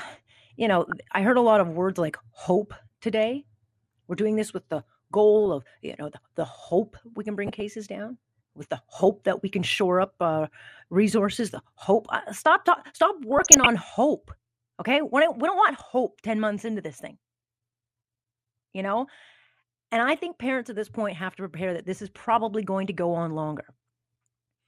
you know, I heard a lot of words like hope today. We're doing this with the goal of, you know, the, the hope we can bring cases down, with the hope that we can shore up uh, resources, the hope. Uh, stop, talk, stop working on hope. Okay. We don't, we don't want hope 10 months into this thing. You know, and I think parents at this point have to prepare that this is probably going to go on longer.